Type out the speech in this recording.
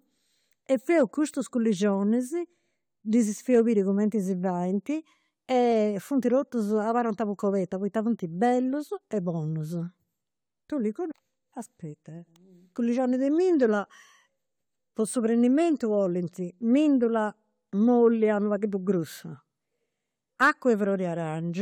e feus custus culingionis, ddis feu biri cumenti si faint e funt totus, abarrant a buca oberta poita funt bellus e bonus. Tu li conosci, aspetta. Culirgionis de mendula, po su prenimentu mendula mollia u' pagheddu grussa, acua 'e fror'e arangiu